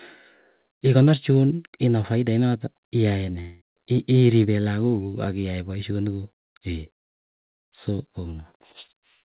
ikonor chuun inam faida inoto iae nee. Iripee lakook kuuk akiyae poisyonik kuuk ee, so kounot.